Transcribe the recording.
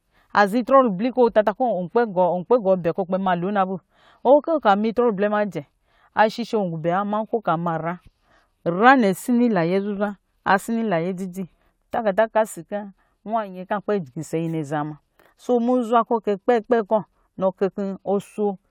aza itrɔ ribli ɔtata kɔ wɔ kpɛ gɔɔ gu bɛ kɔ ɔ kpel ma lo na bɔ nɔ ɔka me itrɔ ribli ma jɛ ashishe ɔngu bɛ wa ama nkɔ ɔka manyra nyra nɛ sini layɛ zuzwa asini layɛ dzidzi tagada kasi kɔ nyɛ kɔ a nyɛ kɔ akpɛ gisɛ yi nɛ aza ma so muzwa kɔ kɛ kpɛ kpɛ kɔ nɔ kɛ kɔ ɔsho